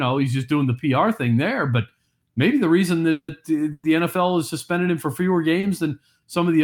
know he's just doing the PR thing there, but maybe the reason that the, NFL has suspended him for fewer games than some of the